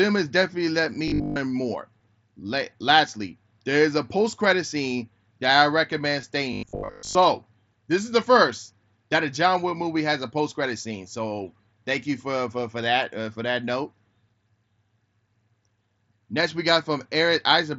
film has definitely let me want more. La- lastly, there is a post-credit scene that I recommend staying for. So, this is the first that a John Wick movie has a post-credit scene. So, thank you for for, for that uh, for that note. Next, we got from Eric Eisenberg,